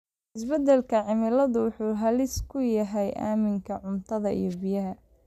Isbedelka cimiladu wuxuu halis ku yahay amniga cuntada iyo biyaha.